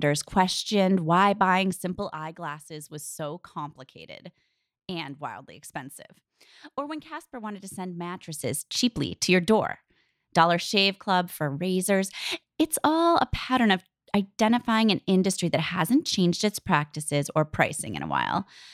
questioned why buying simple eyeglasses was so complicated and wildly expensive, or when Casper wanted to send mattresses cheaply to your door, Dollar Shave Club for razors. It's all a pattern of identifying an industry that hasn't changed its practices or pricing in a while